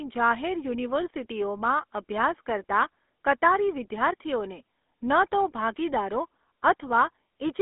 જાહેર યુનિવર્સિટીઓમાં અભ્યાસ કરતા કતારી વિદ્યાર્થીઓને, ન તો ભાગીદારો અથવા